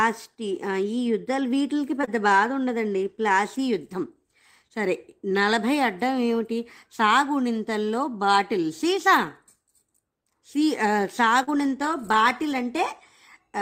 ప్లాస్టి ఈ యుద్ధాలు వీటికి పెద్ద బాధ ఉండదండి ప్లాసీ యుద్ధం సరే నలభై అడ్డం ఏమిటి సాగునింతల్లో బాటిల్ సీసా సీ సాగునింత బాటిల్ అంటే